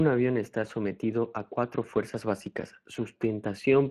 avión está sometido a cuatro fuerzas básicas: sustentación,